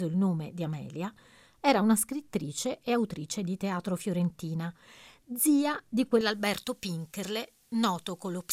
il nome di Amelia, era una scrittrice e autrice di teatro fiorentina zia di quell'Alberto Pinkerle, noto con lo